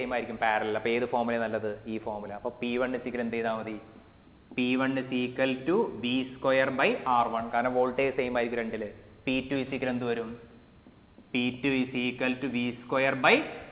same ആയിരിക്കും parallel അപ്പോൾ ഏത് ഫോമുല നല്ലത് ഈ ഫോമുല അപ്പോൾ പി വണ്ണ് സീക്കൽ എന്ത് ചെയ്താൽ മതി P one സീക്കൽ to V square by R one കാരണം വോൾട്ടേജ് സെയിം ആയിരിക്കും രണ്ടിൽ പി ടു സീക്കൽ എന്ത് വരും P two is to V square by